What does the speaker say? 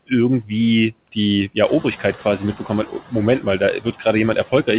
irgendwie die ja, Obrigkeit quasi mitbekommen hat, oh, Moment mal, da wird gerade jemand erfolgreich.